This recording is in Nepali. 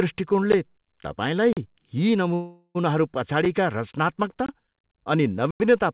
दृष्टिकोणले तपाईँलाई यी नमुनाहरू पछाडिका रचनात्मकता अनि नवीनता